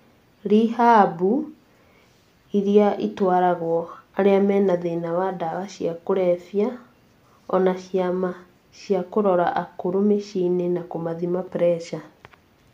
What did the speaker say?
] rehab iria itwaragwo arĩa mena thĩna wa dawa cia kũrebia, o na ciama cia kũrora akũrũ mĩciĩ-inĩ na kũmathima pressure.